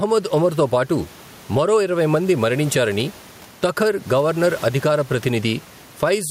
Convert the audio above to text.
మహ్మద్ ఒమర్తో పాటు మరో ఇరవై మంది మరణించారని తఖర్ గవర్నర్ అధికార ప్రతినిధి ఫైజ్